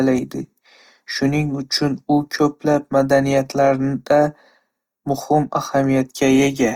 ifodalaydi, shuning uchun u ko'plab madaniyatlarda muhim ahamiyatga ega.